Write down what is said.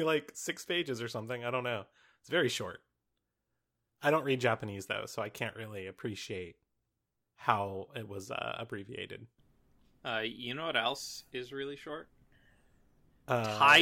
like six pages or something. I don't know. It's very short. I don't read Japanese though, so I can't really appreciate how it was uh, abbreviated. Uh, you know what else is really short? Uh,